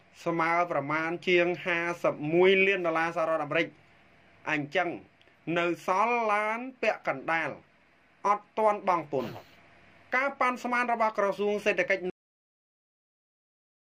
ស្មើប្រមាណជាង51លានដុល្លារសហរដ្ឋអាមេរិកអញ្ចឹងនៅសល់ឡានពាក់កណ្ដាលអត់ទាន់បងពុនការប៉ាន់ស្មានរបស់ក្រសួង សេដ្ឋកិច្ច